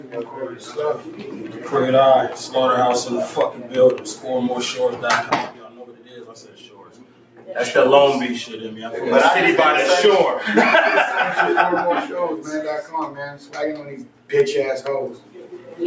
Crooked I, Slaughterhouse in the fucking building, more shorts scoremoreshores.com. Y'all know what it is, I said shorts. That's that Long Beach shit in me. I'm from but the city by the shore. Scoremoreshores.com, man. Swagging on these bitch ass hoes.